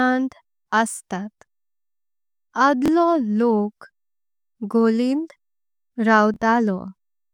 रान्नांत अस्तात आदलो। लोक घोलिन रव्तलो